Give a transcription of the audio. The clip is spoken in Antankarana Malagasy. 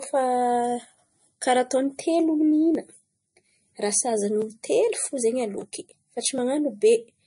fa karà ataon̈y telo olo mihinà raha sahaza olo telo fo zen̈y aloky fa tsy man̈ano be